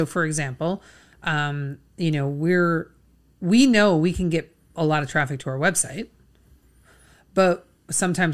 for example, um, you know, we're, we know we can get a lot of traffic to our website, but sometimes